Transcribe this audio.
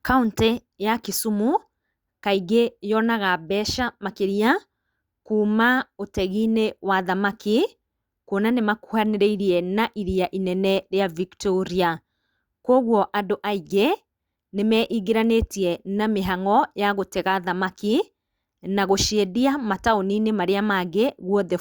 Kaũntĩ ya Kisumu kaingĩ yonaga mbeca makĩria kuuma ũteginĩ wa thamaki kũona nĩmakuhanĩrĩirie iria inene rĩa Victoria, kwa ũgo andũ aingĩ nĩmeingiranĩtie na mĩhango ya gũtega thamaki na gũciendia mataũninĩ marĩa mangĩ gwothe